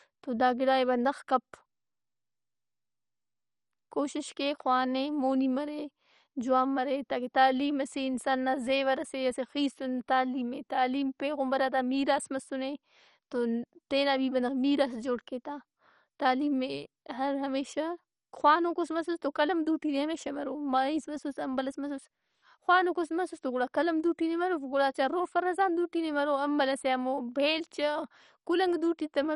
تو دا گڑا ئے بندغ کپ۔ کوشش کے خوانہِ، مونی مرے، جوان مرے تاکہ تعلیم ئس اے انسان نا زیور ئس اے۔ اسہ خیسُن تعلیم اے۔ تعلیم پیغمبرات آ میراث مسنے۔ تو تینا بھی بندغ میراث جوڑ کےتہ تعلیم ئے۔ ہر ہمیشہ خوانوکوس مسُّس تو قلم دوٹی نا ہمیشہ مرو۔ مائِیس مسُّس، امبل ئس مسس۔ خوانوکوس مسس تو قلم دوٹی نا مروف گڑا چا روفہ رزان دوٹی نا مرو۔ امبل ئس ئے ہمو بیلچہ، کلنگ دوٹی تہ مرو۔